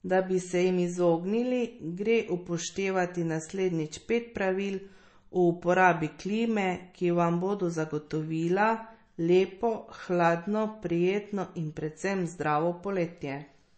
Da bi se jim izognili, gre upoštevati naslednjič pet pravil o uporabi klime, ki vam bodo zagotovila lepo, hladno, prijetno in predvsem zdravo poletje.